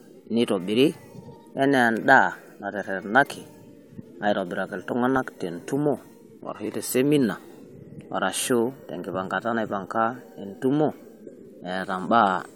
Neitobiri enaa end`aa naterretenaki aitobiraki iltung`anak te ntumo, arashu te seminar arashu tenkipangata naipanga entumo eeta im`baa